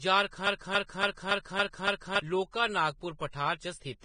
झारखंड लौह्‌‌‌का नागपुर पठार पर स्थित